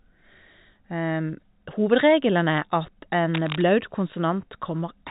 Hovedregelen er at en blaut konsonant kommer